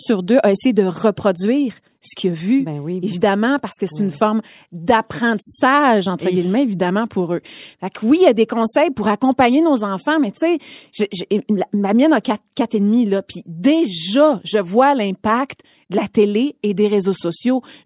sur 2, a essayé de reproduire ce qu'il a vu, ben évidemment, parce que c'est une forme d'apprentissage, entre guillemets, évidemment, pour eux. oui, il y a des conseils pour accompagner nos enfants, mais tu sais, ma mienne a 4,5, et demi là, puis déjà, je vois l'impact de la télé et des réseaux sociaux.